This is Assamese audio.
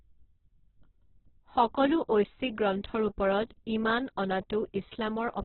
সকলো ঐশ্বিক গ্ৰন্থৰ ওপৰত ঈমান অনাটো ইছলামৰ